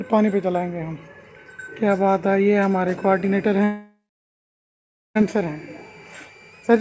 फिर पानी पे चलाएंगे हम क्या बात है ये हमारे कोऑर्डिनेटर फाइनेंसर हैं सर जी